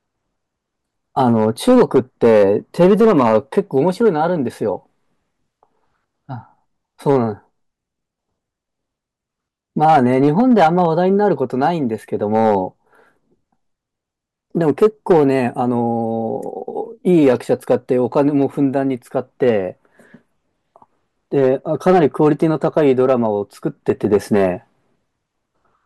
あの、中国ってテレビドラマ結構面白いのあるんですよ。あ、そうなん。まあね、日本であんま話題になることないんですけども、でも結構ね、あのいい役者使ってお金もふんだんに使って、で、あかなりクオリティの高いドラマを作っててですね、